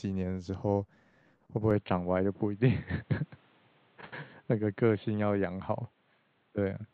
几年之后会不会长歪就不一定。那个个性要养好。对啊